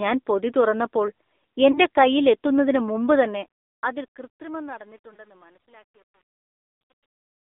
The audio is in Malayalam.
ഞാൻ പൊതി തുറന്നപ്പോൾ, എന്‍റെ കയ്യിൽ എത്തുന്നതിന് മുമ്പ് തന്നെ അതിൽ കൃത്രിമം നടന്നിട്ടുണ്ടെന്ന് മനസ്സിലാക്കിയപ്പോൾ എനിക്ക് വെറുപ്പ്